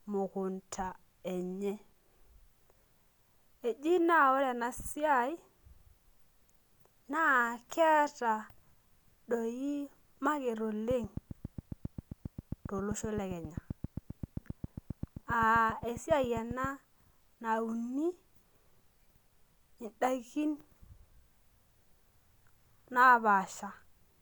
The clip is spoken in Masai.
mukunta enye eji naa ore ena siai naa keeta doi market oleng tolosho le kenya aa esiai ena nauni indaikin napaasha